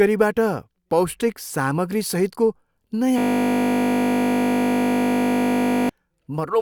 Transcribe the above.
बेकरीबाट पौष्टिक सामग्रीसहितको नयाँ म